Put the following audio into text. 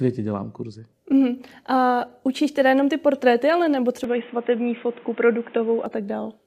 světě dělám kurzy. Uh-huh. A učíš teda jenom ty portréty, ale nebo třeba i svatební fotku, produktovou a tak dál?